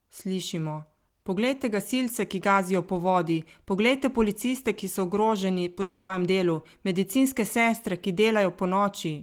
Slišimo: "poglejte gasilce, ki gazijo po vodi, poglejte policiste, ki so ogroženi svojem delu, medicinske sestre, ki delajo ponoči" ...